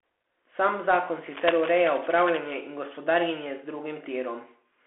Sam zakon sicer ureja upravljanje in gospodarjenje z drugim tirom.